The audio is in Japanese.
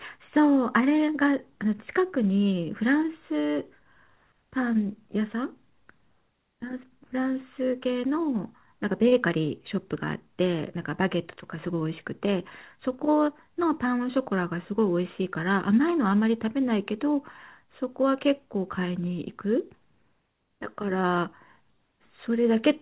そう、あれが、あの、近くにフランスパン屋さん、フランス、フランス系の、なんかベーカリーショップがあって、なんかバゲットとかすごい美味しくて、そこのパンオショコラがすごい美味しいから、甘いのはあんまり食べないけど、そこは結構買いに行く。だから、それだけっ